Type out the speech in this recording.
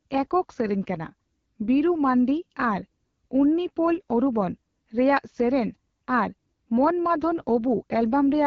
ᱮᱠᱚᱠ ᱥᱮᱨᱮᱧ ᱠᱟᱱᱟ 'ᱵᱤᱨᱩᱢᱟᱱᱰᱤ' ᱟᱨ 'ᱩᱱᱱᱤᱯᱳᱞ ᱚᱨᱩᱵᱚᱱ' ᱨᱮᱭᱟᱜ ᱥᱮᱨᱮᱧ ᱟᱨ 'ᱢᱚᱱᱢᱟᱫᱷᱚᱱ ᱚᱸᱵᱩ' ᱮᱞᱵᱚᱢ ᱨᱮᱭᱟᱜ